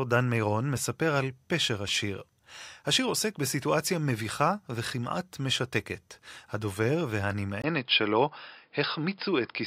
דן מירון, מספר על פשר השיר. השיר עוסק בסיטואציה מביכה וכמעט משתקת. הדובר והנמענת שלו החמיצו את